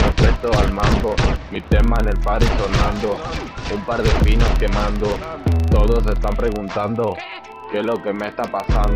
me al mambo. Mi tema en el party sonando, un par de pinos quemando. Todos se están preguntando qué es lo que me está pasando.